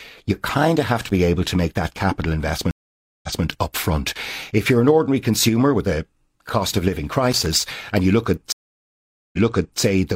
you kind of have to be able to make that capital investment upfront. If you're an ordinary consumer, consumer with a cost of living crisis and you look at, say, the